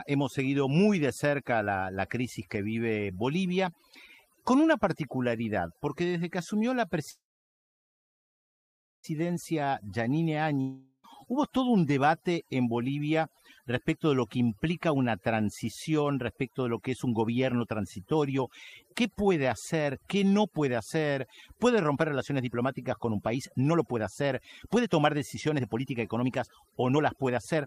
hemos seguido muy de cerca la, crisis que vive Bolivia con una particularidad, porque desde que asumió la presidencia Yanine Áñez, hubo todo un debate en Bolivia respecto de lo que implica una transición, respecto de lo que es un gobierno transitorio, qué puede hacer, qué no puede hacer, puede romper relaciones diplomáticas con un país, no lo puede hacer, puede tomar decisiones de política económicas o no las puede hacer,